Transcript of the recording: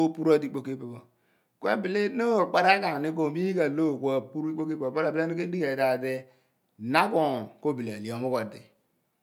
opuru odi ikpoki phipepho ku no gbalaha siphi opuru ebile kigh mudadi nahun ku ley omugh on di